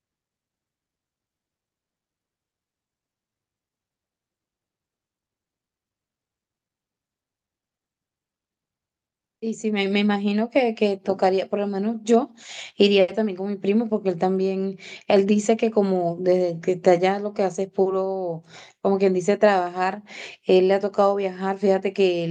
Y sí me, me imagino que, que tocaría, por lo menos yo iría también con mi primo, porque él también, él dice que como desde que está allá lo que hace es puro, como quien dice, trabajar. Él le ha tocado viajar, fíjate que